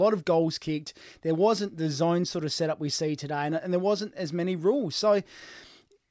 lot of goals kicked. There wasn't the zone sort of setup we see today, and, and there wasn't as many rules. So